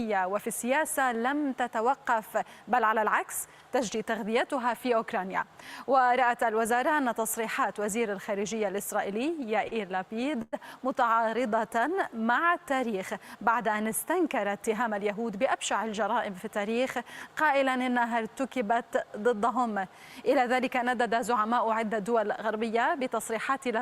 وفي السياسة لم تتوقف بل على العكس تجري تغذيتها في أوكرانيا ورأت الوزارة أن تصريحات وزير الخارجية الإسرائيلي يائير لابيد متعارضة مع التاريخ بعد أن استنكر اتهام اليهود بأبشع الجرائم في التاريخ قائلا إنها ارتكبت ضدهم إلى ذلك ندد زعماء عدة دول غربية بتصريحات